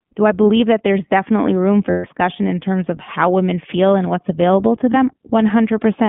Do I believe that there's definitely room for discussion in terms of how women feel and what's available to them? 100%